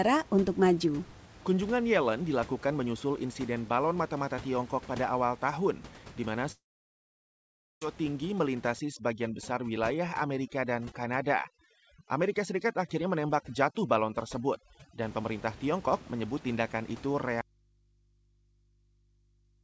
negara untuk maju. Kunjungan Yellen dilakukan menyusul insiden balon mata-mata Tiongkok pada awal tahun, di mana tinggi melintasi sebagian besar wilayah Amerika dan Kanada. Amerika Serikat akhirnya menembak jatuh balon tersebut, dan pemerintah Tiongkok menyebut tindakan itu reaksi